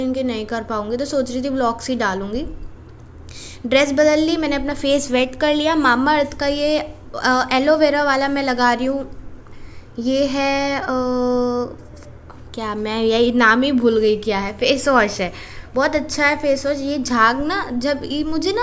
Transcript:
दिन के नहीं कर पाऊँगी तो सोच रही थी ब्लॉग्स ही डालूँगी ड्रेस बदल ली मैंने अपना फेस वेट कर लिया मामा अर्थ का ये एलोवेरा वाला मैं लगा रही हूँ ये है आ, क्या मैं यही नाम ही भूल गई क्या है फेस वॉश है बहुत अच्छा है फेस वॉश ये झाग ना जब ये मुझे ना